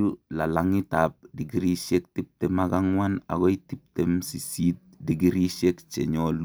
lalang'itap digrisiek tiptem ak ang'wan agoi tiptem sisiit, digrisiek che nyolu